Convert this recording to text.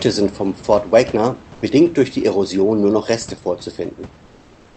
sind vom Fort Wagner, bedingt durch die Erosion, nur noch Reste vorzufinden.